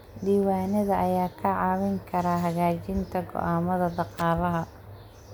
Diiwaanada ayaa kaa caawin kara hagaajinta go'aamada dhaqaalaha.